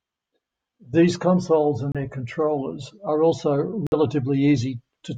These consoles and their controllers are also relatively easy to